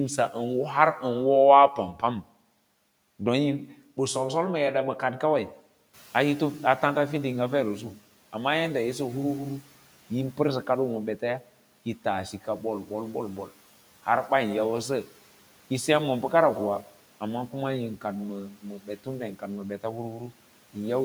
har an woa tom kang don ba solsol ma eda ban kad kawi a gito a tanda fer iusu amma yadda asa hurhur yin parsa kadoo ma bets ya taa sika bol-bol bol-bol har ban yausa yi sem ma bakara kuwa amma kuma yin kad ma bets meeyi kad bets hurhur yin yau awo